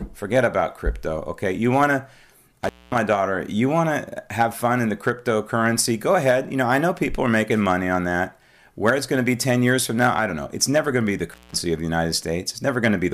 forget about crypto. Okay, you want to. my daughter, you want to have fun in the cryptocurrency? Go ahead. You know, I know people are making money on that. Where it's going to be 10 years from now, I don't know. It's never going to be the currency of the United States. It's never going to be the